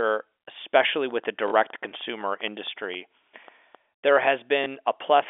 especially with the direct consumer industry, there has been a plethora